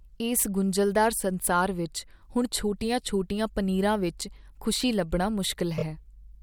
ਇਸ ਗੁੰਝਲਦਾਰ ਸੰਸਾਰ ਵਿੱਚ ਹੁਣ ਛੋਟੀਆਂ ਛੋਟੀਆਂ ਪਨੀਰਾਂ ਵਿੱਚ ਖ਼ੁਸ਼ੀ ਲੱਭਣਾ ਮੁਸ਼ਕਿਲ ਹੈ